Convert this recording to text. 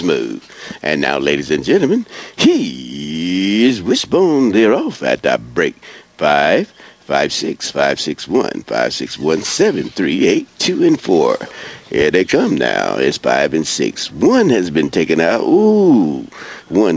move. And now, ladies and gentlemen, he is Wishbone. They're off at the break. Five, five, six, five, six, one, five, six, one, seven, three, eight, two, and four. Here they come now. It's five and six. One has been taken out. Ooh, one,